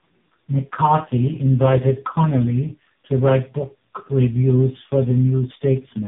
MacCarthy invited Connolly to write book reviews for the "New Statesman".